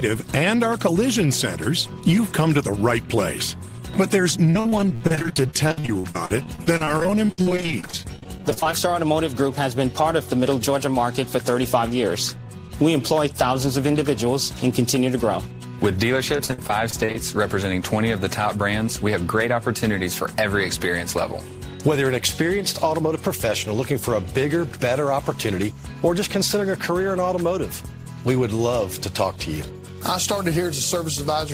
and our collision centers, you've come to the right place. But there's no one better to tell you about it than our own employees. The Five Star Automotive Group has been part of the Middle Georgia market for 35 years. We employ thousands of individuals and continue to grow. With dealerships in five states representing 20 of the top brands, we have great opportunities for every experience level. Whether an experienced automotive professional looking for a bigger, better opportunity, or just considering a career in automotive, we would love to talk to you. I started here as a service advisor